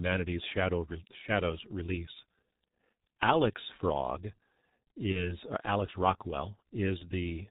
humanity's shadow re- shadows release. Alexfrog is Alex Rockwell is the